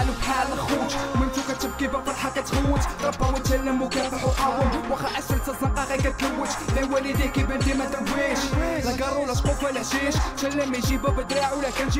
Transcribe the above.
بحال الخوت وانتو كتبكي بفرحة كتغوت ربا وتلم وكافح وقاوم واخا اسرت الزنقة غير كتلوت لا والديه كيبان ديما دويش لا كارو لا شقوف ولا حشيش تلم يجيبو بدراع ولا كنجيبو